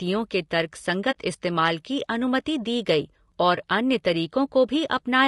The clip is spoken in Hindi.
के तर्कसंगत इस्तेमाल की अनुमति दी गई और अन्य तरीकों को भी अपनाया